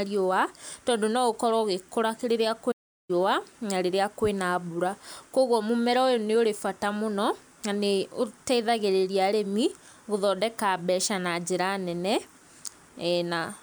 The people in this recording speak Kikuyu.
riũa, tondũ no ũkorwo ũgĩkũra rĩrĩa kwĩna riũa na rĩrĩa kwĩna mbura, koguo mũmera ũyũ nĩ ũrĩ bata mũno, na nĩ ũteithagĩrĩria arĩmi, gũthondeka mbeca na njĩra nene e na...